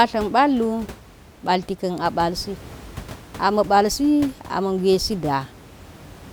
watlan ba̱lwu, ba̱lti kan a ba̱lsi am ma̱ balsi ama ngwe si da